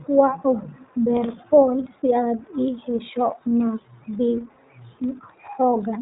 wac uberpool si aad ii hesho naadi xoqan